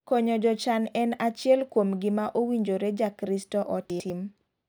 Konyo jochan en achiel kuom gima owinjore ja kristo otim.